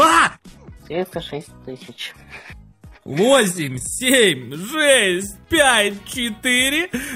Да! 96 тысяч. 8, 7, 6, 5, 4,